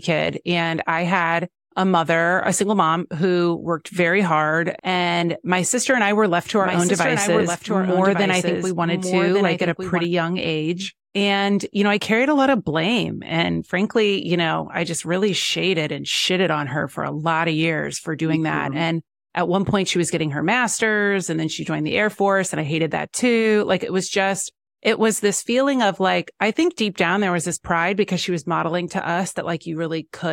kid and I had a mother, a single mom who worked very hard. And my sister and I were left to our own devices more than I think we wanted to, like at a pretty young age. And, you know, I carried a lot of blame. And frankly, you know, I just really shaded and shitted on her for a lot of years for doing that. Mm-hmm. And at one point, she was getting her master's and then she joined the Air Force. And I hated that too. Like it was just, it was this feeling of like, I think deep down there was this pride because she was modeling to us that like you really could